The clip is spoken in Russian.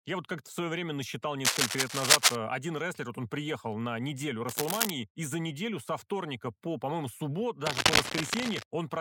Я вот как-то в свое время насчитал несколько лет назад э, один рестлер, вот он приехал на неделю Расселмании, и за неделю со вторника по, по-моему, суббот, даже по воскресенье, он